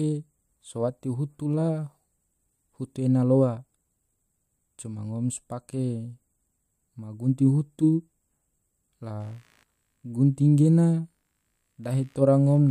sowati hutu la hutu ena loa coma ngom sopake magunting hutu la gunting gena dahe tora ngom